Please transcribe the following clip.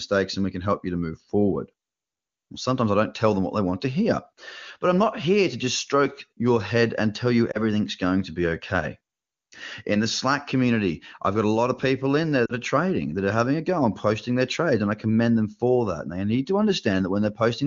mistakes and we can help you to move forward. Sometimes I don't tell them what they want to hear. But I'm not here to just stroke your head and tell you everything's going to be okay. In the Slack community, I've got a lot of people in there that are trading, that are having a go and posting their trades, and I commend them for that. And they need to understand that when they're posting